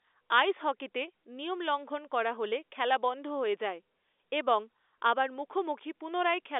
আইস হকিতে নিয়ম লঙ্ঘন করা হলে খেলা বন্ধ হয়ে যায় এবং আবার মুখোমুখি পুনরায় খেলা